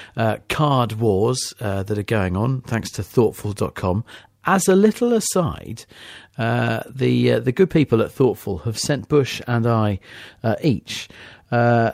uh, card wars that are going on, thanks to Thortful.com as a little aside, uh, the uh, the good people at Thoughtful have sent Bush and I uh, each uh,